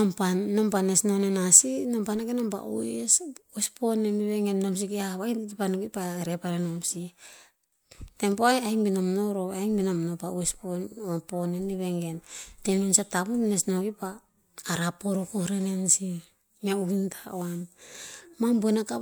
nom pah- nom pah nes no nemah sih, nom pah no ke nom pah oes- oes poh nem vegen nom seke hah vah ir pah no kipah rep anenom sih. Tem poh ahik be nom noh roh ahik be nom no pah oes poh- poh nen ivegen, te non sih a tavon, to nes noh rer kipah ara porokoh re nen sih, mea uvinta oan. Mah boen a kavar